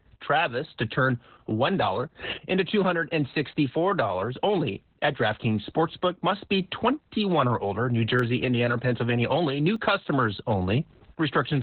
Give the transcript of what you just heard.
Travis to turn $1 into $264 only at DraftKings Sportsbook. Must be 21 or older, New Jersey, Indiana, or Pennsylvania only, new customers only. Restrictions